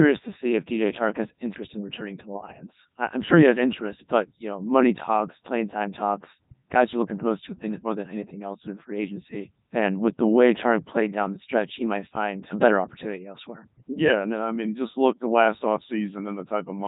to see if DJ Chark has interest in returning to the Lions. I, am sure he has interest, but you know, money talks, playing time talks. Guys are looking for those two things more than anything else in free agency. And with the way Chark played down the stretch, he might find a better opportunity elsewhere. Yeah, no, I mean, just look the last offseason and the type of money